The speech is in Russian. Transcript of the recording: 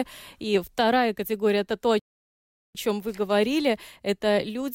И вторая категория – это то, о чем вы говорили, это